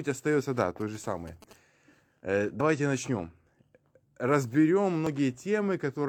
остается, да, той же самой. Э, давайте начнем разберем многие темы, которые